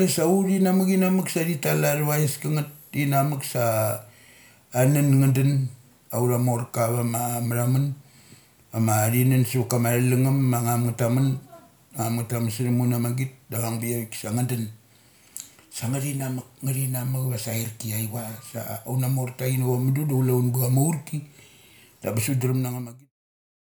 vasa uthinamuk, inamuk sathi tal athavis kangeth in amuk sa annum nga dun auth morka ava mathamun, ama thinun sava kama thalungngum ma ngum ng tamnun ma ngum nga tamun stnum un na ma git avang biavik sa nga dun. Sanga ithinamuk, ithinamuk, vasa ariki aichua. Sa auna morta ta ini mudu du chule un ba chama aurki. Da bes utdrem na ma git abes ut drem